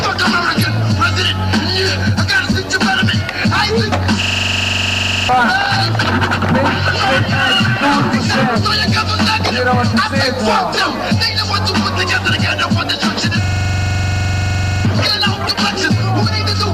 Fuck them. They know what to put together to for the